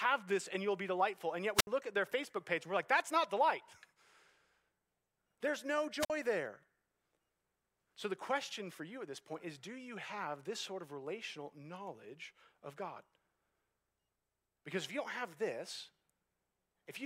have this and you'll be delightful. And yet look at their Facebook page and we're like, that's not delight. There's no joy there. So, the question for you at this point is do you have this sort of relational knowledge of God? Because if you don't have this, if you